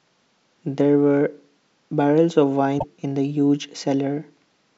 there were barrels of wine in the huge cellar